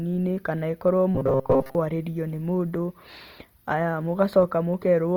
kambuni-inĩ kana ĩkorwo mũroka o kwarĩrio nĩ mũndũ, haya, mũgacoka mũkerwo